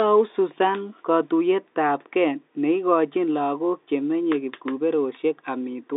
Susan kotuyetap kee neigochin lagok che menye kipkuberosyek amitwogik.